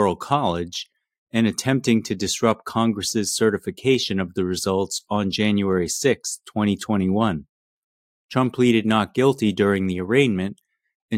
College, and attempting to disrupt Congress's certification of the results on January 6, 2021. Trump pleaded not guilty during the arraignment, and